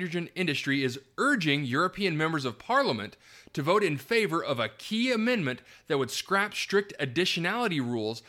hydrogen industry is urging European members of parliament to vote in favor of a key amendment that would scrap strict additionality rules